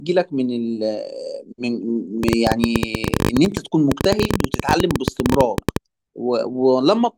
هتجيلك من ال... من من- يعني إن أنت تكون مجتهد وتتعلم باستمرار و... ولما